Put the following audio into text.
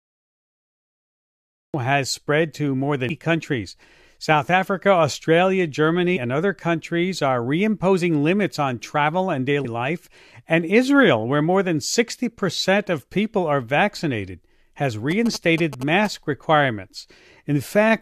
has spread to more than countries. South Africa, Australia, Germany, and other countries are reimposing limits on travel and daily life. And Israel, where more than 60% of people are vaccinated, has reinstated mask requirements. In fact,